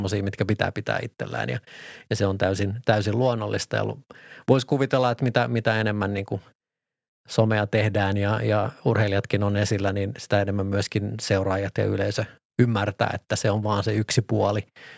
semmoisia, mitkä pitää pitää itsellään ja, ja se on täysin, täysin luonnollista voisi kuvitella, että mitä, mitä enemmän niin kuin somea tehdään ja, ja urheilijatkin on esillä, niin sitä enemmän myöskin seuraajat ja yleisö ymmärtää, että se on vaan se yksi puoli